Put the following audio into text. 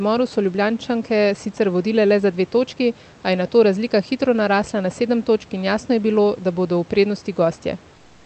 odmoru so Ljubljančanke sicer vodile le za dve točki, a je nato razlika hitro narasla na sedem točk in jasno je bilo, da bodo v prednosti gostje.